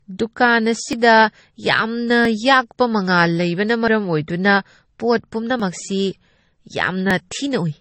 ꯗꯨꯀꯥꯟ ꯑꯁꯤꯗ ꯌꯥꯝꯅ ꯌꯥꯛꯄ ꯃꯩꯉꯥꯜ ꯂꯩꯕꯅ ꯃꯔꯝ ꯑꯣꯏꯗꯨꯅ ꯄꯣꯠ ꯄꯨꯝꯅꯃꯛꯁꯤ ꯌꯥꯝꯅ ꯊꯤꯅ ꯎꯏ꯫